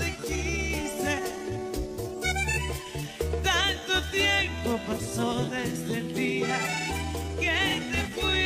te quise. Tanto tiempo pasó desde el día que te